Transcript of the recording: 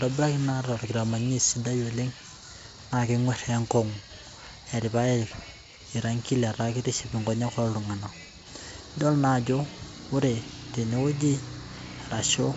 naitobiraki naa torkitamanyunoi sidai oleng', naa kenguar teenkongu. Etipikaki irangin letaa kitiship inkonyek ooltunganak. Idol naajo wore, tenewoji